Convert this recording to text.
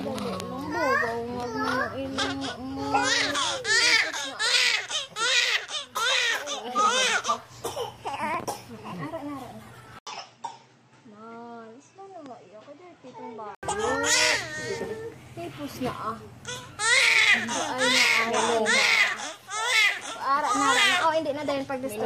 bugaw nga mo ilang na ara na nan isla na bayo tipos na ah ay na ay na na dahil pagdisturbo